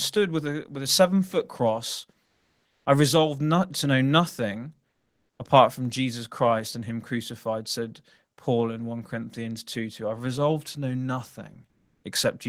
stood with a, with a seven foot cross. I resolved not to know nothing apart from Jesus Christ and Him crucified, said Paul in 1 Corinthians 2 2. I've resolved to know nothing except